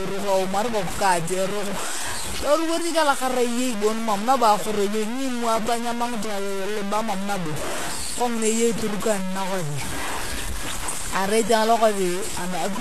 eroko eumar eroko toriwor jik alakara bon emam nabo akoro ngimwoma tonyama ngitunga toliba emam nabo kongina eyei turkana nakothi arai etiang lakothi akidoun